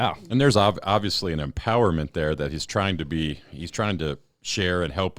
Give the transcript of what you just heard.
And there's obviously an empowerment there that he's trying to be he's trying to share and help